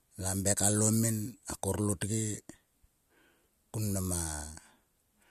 La bek alomin. a korlotge kun mnam